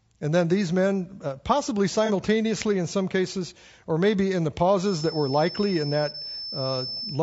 And then these men, uh, possibly simultaneously in some cases, or maybe in the pauses that were likely in that uh,